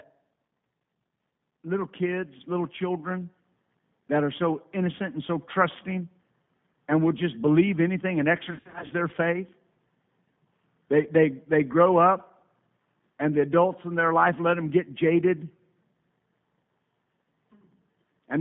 that little kids, little children that are so innocent and so trusting and will just believe anything and exercise their faith. They, they, they grow up, and the adults in their life let them get jaded and